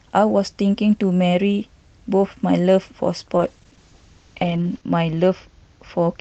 I was thinking to marry both my love for sports and my love for